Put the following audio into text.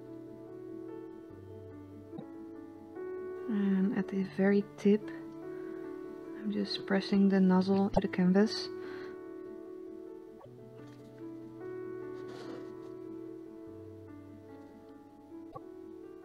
And at the very tip I'm just pressing the nozzle the canvas